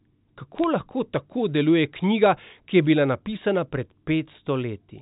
Kako lahko tako deluje knjiga, ki je bila napisana pred petsto leti?